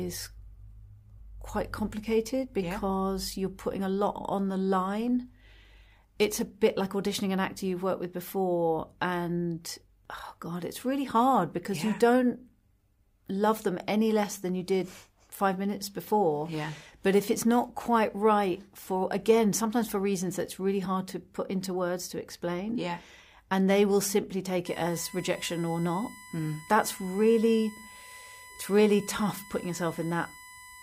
is quite complicated because yeah. you're putting a lot on the line. It's a bit like auditioning an actor you've worked with before, and oh god, it's really hard because yeah. you don't love them any less than you did five minutes before. Yeah. But if it's not quite right for, again, sometimes for reasons that's really hard to put into words to explain. Yeah. And they will simply take it as rejection or not. Mm. That's really, it's really tough putting yourself in that